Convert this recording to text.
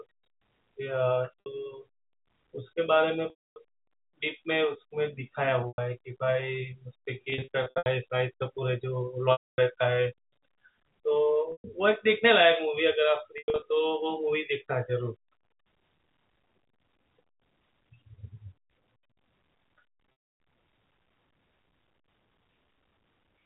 अ, तो उसके बारे में डीप में उसमें दिखाया हुआ है कि भाई उस पे केस करता है शाहिद कपूर है जो रहता है तो वो एक देखने लायक मूवी अगर आप फ्री हो तो वो मूवी देखना जरूर